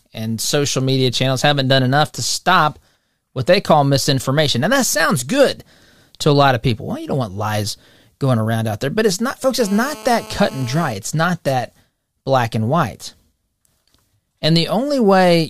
and social media channels haven't done enough to stop what they call misinformation. Now, that sounds good to a lot of people. Well, you don't want lies going around out there, but it's not, folks, it's not that cut and dry. It's not that black and white. And the only way